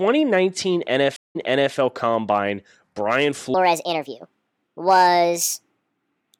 2019 NFL Combine Brian Flores interview was